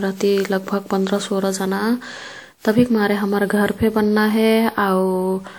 रह्ती लगभग पन्द्र सोह्रा जना। तभिक मारे हम्मर घरफे बन्ना हे। आऊ